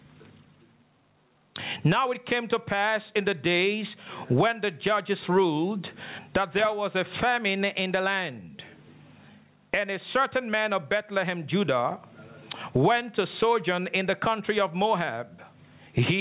Now it came to pass in the days when the judges ruled that there was a famine in the land. And a certain man of Bethlehem, Judah, went to sojourn in the country of Moab,